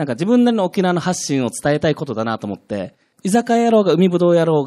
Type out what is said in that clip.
んか自分なりの沖縄の発信を伝えたいことだなと思って居酒屋やろうが海ぶどうやろう